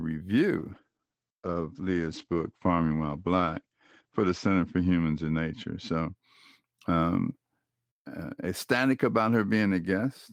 review of Leah's book, Farming While Black, for the Center for Humans and Nature. So, um, uh, ecstatic about her being a guest,